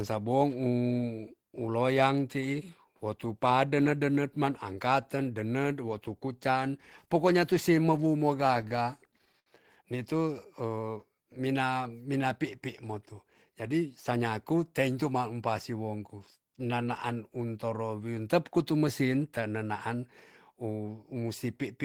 sabong um u loyang ti'i, wo tu dene denekman angkaten dene won tu kucan pokonya tu simewu mo gaga ni tu mina- mina pi'pi mo tu. jadi sa nyaku teintuma um pa siwongku. nanaan un toro wintep kutu mesin tenenaan u umusi pi'